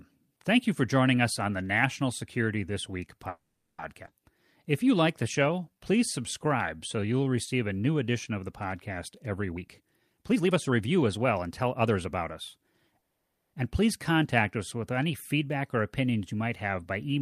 Thank you for joining us on the National Security This Week podcast. If you like the show, please subscribe so you'll receive a new edition of the podcast every week. Please leave us a review as well and tell others about us. And please contact us with any feedback or opinions you might have by